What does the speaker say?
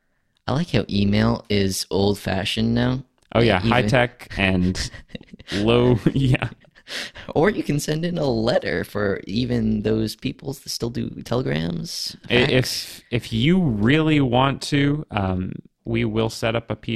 I like how email is old fashioned now. Oh yeah, Even. high tech and low. Yeah, or you can send in a letter for even those people that still do telegrams. If if you really want to, um, we will set up a PO